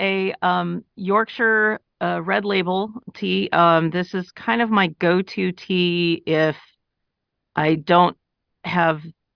a um, Yorkshire uh, red label tea. Um, this is kind of my go to tea if I don't have,